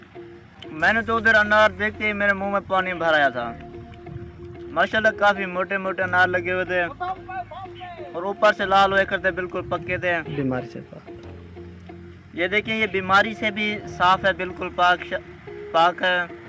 है मैंने तो उधर अनार देख के मेरे मुंह में पानी भराया था माशाल्लाह काफी मोटे मोटे अनार लगे हुए थे और ऊपर से लाल हुए करते बिल्कुल पक्के थे बीमारी से ये देखिए ये बीमारी से भी साफ़ है बिल्कुल पाक पाक है